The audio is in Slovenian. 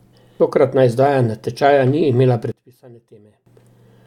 Tokratna izdaja natečaja ni imela predpisane teme.